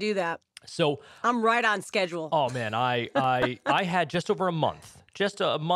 do that. So I'm right on schedule. Oh man, I I I had just over a month, just a month